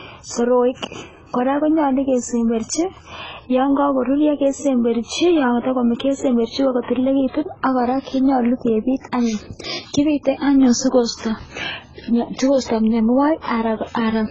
soroik, kora konyolu kesemberchi ya kakoruryo kesemberchi kotililitu ak kora konyolu kebiit anuyn, kibite anyun sikoisto mnyonwokik ara